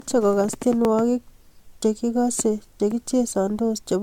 Meche kogas tyenwogik chegigos chegichesantos chebo